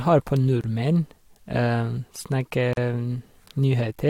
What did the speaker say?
høre på nordmenn snakke nyheter.